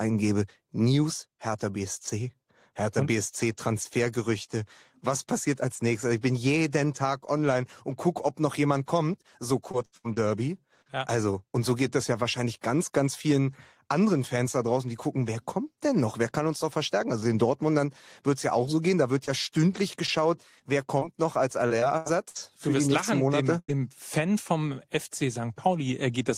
eingebe News Hertha BSC Hertha BSC, Transfergerüchte. Was passiert als nächstes? Also ich bin jeden Tag online und gucke, ob noch jemand kommt, so kurz vom Derby. Ja. Also, und so geht das ja wahrscheinlich ganz, ganz vielen anderen Fans da draußen, die gucken, wer kommt denn noch? Wer kann uns noch verstärken? Also den Dortmundern wird es ja auch so gehen. Da wird ja stündlich geschaut, wer kommt noch als Allerersatz für du wirst die nächsten lachen, Monate. Dem, dem Fan vom FC St. Pauli äh, geht das